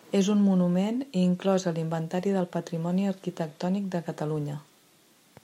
És un monument inclòs a l'Inventari del Patrimoni Arquitectònic de Catalunya.